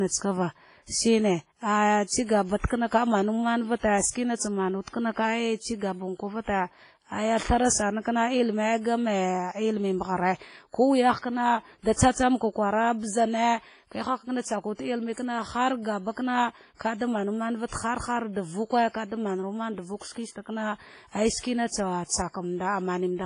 tsava shine al gbada takara ka manumanvete skenatsa manwude eciya ba vate aja thara sana kana lime gane limen ghare ko wuyaid kama, tsatsan kwara ne laha kama tsak har geda kama kada manamavate harharda vukwe kada marunan da vukwe shike ste kama ayishi kina tsa tsamanda manda